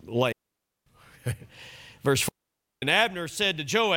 lake. Verse And Abner said to Joab,